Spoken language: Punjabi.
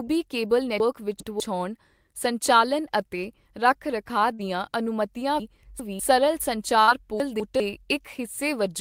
ਕੇਬਲ ਨੈੱਟਵਰਕ ਵਿਛਾਉਣ, ਸੰਚਾਲਨ ਅਤੇ ਰੱਖ ਰਖਾਅ ਦੀਆਂ ਅਨੁਮਤੀਆਂ ਵੀ ਸਰਲ ਸੰਚਾਰ ਪੋਰਟਲ ਦੇ ਇੱਕ ਹਿੱਸੇ ਵਜੋਂ